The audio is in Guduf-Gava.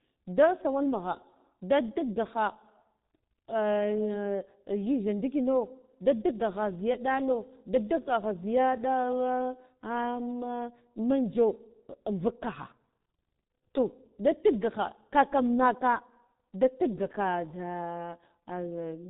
da sawal nugha tikgakha jhijha ndikino da tikgakha zhiya ɗalo da ntikgakha zhiya ma manjo unvuk ta kha toh da ntik kagha kakan naka da tikgaka